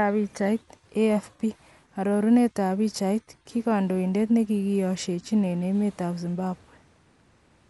ab pichait, AFP arorunet ab pichait, ki kondoidet nemkiyeshechin eng emet ab Zimbabwe.